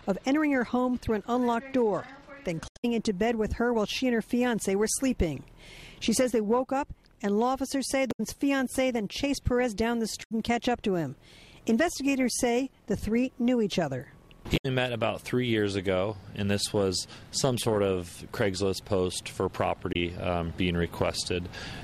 of entering her home through an unlocked door, then climbing into bed with her while she and her fiance were sleeping. She says they woke up and law officers say the woman's fiance then chased Perez down the street didn't catch up to him. Investigators say the three knew each other. met about three years ago, and this was some sort of Craigslist post for property um, being requested.